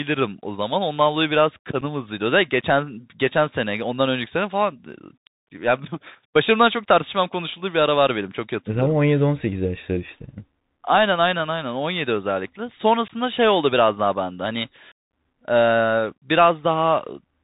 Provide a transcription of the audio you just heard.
olabilirim o zaman. Ondan dolayı biraz kanım hızlıydı. Özellikle geçen geçen sene, ondan önceki sene falan Yani başarımdan çok tartışmam konuşulduğu bir ara var benim. Çok kötü. Tam 17-18 yaşlar işte. Aynen aynen aynen 17 özellikle. Sonrasında şey oldu biraz daha bende. Hani e, biraz daha